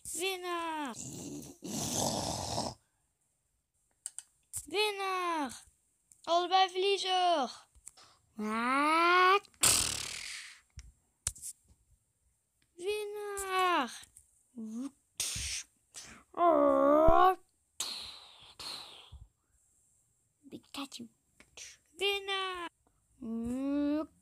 Winnaar! Winnaar! Allebei verliezer! Winnaar! Pikachu! Winnaar!